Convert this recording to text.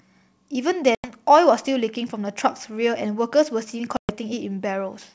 even then oil was still leaking from the truck's rear and workers were seen collecting it in barrels